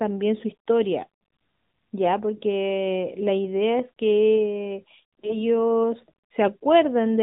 también su historia, ¿ya? Porque la idea es que ellos se acuerden